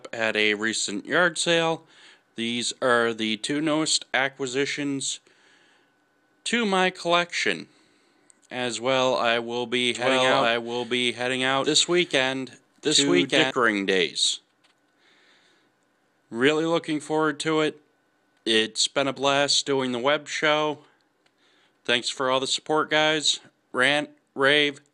at a recent yard sale. These are the two newest acquisitions to my collection. As well, I will be heading out this weekend to Dickering Days. Really looking forward to it. It's been a blast doing the web show. Thanks for all the support, guys. Rant rave,